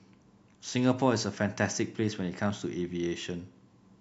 Singapore is a fantastic place when it comes to aviation